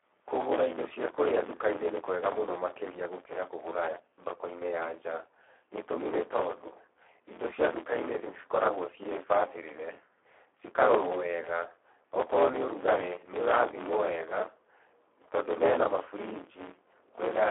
Kũgũra indo cia kũrĩa nduka-inĩ nĩ kwega mũno makĩria gũkĩra kũgũra thoko-inĩ ya nja, gĩtũmi nĩ tondũ, indo cia nduka-inĩ nĩ cikoragwo ciĩ bacĩrĩre, cikarorwo wega, okorwo nĩ ũrugarĩ nĩ ũrathimwo wega tondũ mena maburiji, kwĩna